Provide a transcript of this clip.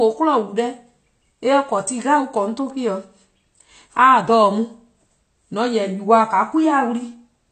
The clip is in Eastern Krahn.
'mor :mlor 'kwi'nehbo:-wlu deh :mor eh :korn ti 'de eh :korn-a 'on 'ton eh 'o. :mor a taa dha mu a :yeh yubo: 'kwi-a wlu+,